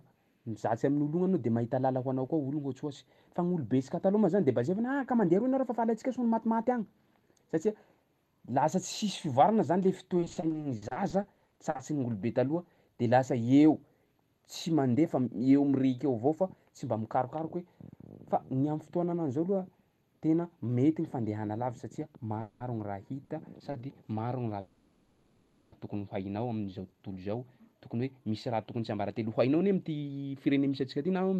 mizatsy amin'olo igny anao de mahita làla ho anao koa olo io ohatsohatsy, fa gny olobentsika taloha moa zany de basevana hoe ah! ka mandeha aroy nareo fa faliantsika so ny matimaty agny satsia lasa tsisy fivoarana zany le f- toe-tsain'gny zaza tsatsy gn'olobe taloha de lasa eo tsy mandeha fa eo mirehiky eo avao fa tsy mba mikarokaroka hoe fa ny am'fotoanana zao aloha tena mety ny fanedahana lavitsy satsia maro gny raha hita sady maro gny raha tokony ho hainao am'zao tontolo zao, tokony hoe misy raha tokony ho tsiambaratelo ho hainao ne am'ty firene misy antsika ty na